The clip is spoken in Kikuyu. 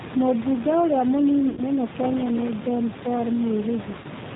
Mũmbunge ũrĩa mũnini mũno Kenya nĩ John Paul Mwirigi.